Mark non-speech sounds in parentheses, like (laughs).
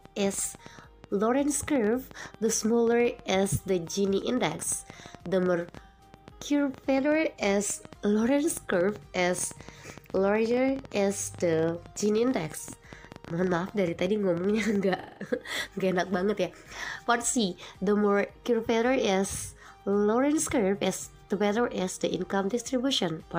is Lorentz curve, the smaller is the Gini index. The more curvature is Lorentz curve is larger is the Gini index. Mohon maaf dari tadi ngomongnya (laughs) nggak nggak enak banget ya. Part C, the more curvature is Lorentz curve is the better is the income distribution.